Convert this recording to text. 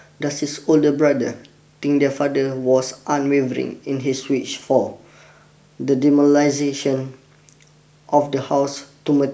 does his older brother think their father was unwavering in his wish for the demolition of the house to